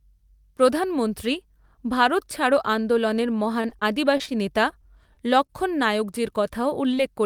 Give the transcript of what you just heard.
প্রধানমন্ত্রী ভারত ছাড়ো আন্দোলনের মহান আাদিবাসী নেতা লক্ষণ নায়কজির কথাও উল্লেখ